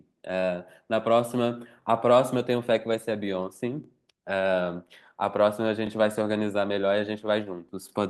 é, na próxima, a próxima eu tenho fé que vai ser a Beyoncé. É, a próxima a gente vai se organizar melhor e a gente vai juntos, pode